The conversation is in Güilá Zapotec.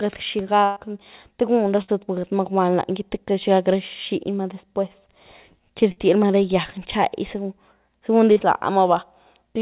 queity xi gac' ni, te gun ra zat'budymaa gwuan lanyí, te queity xi gac' ra zhinymaa después, chi ríétilymaa ra gyiag n'chai chi segun diz lamaa ba, chi